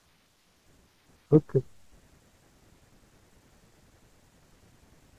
Ok.